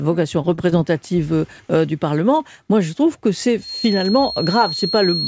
vocation représentative du Parlement. Moi, je trouve que c'est finalement grave. C'est pas le bras